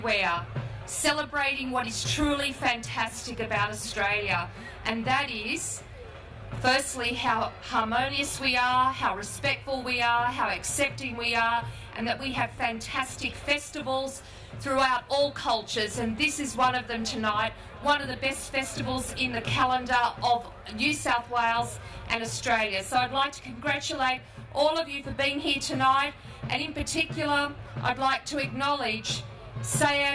everywhere celebrating what is truly fantastic about Australia, and that is Firstly, how harmonious we are, how respectful we are, how accepting we are, and that we have fantastic festivals throughout all cultures, and this is one of them tonight, one of the best festivals in the calendar of New South Wales and Australia. So I'd like to congratulate all of you for being here tonight, and in particular, I'd like to acknowledge Sayed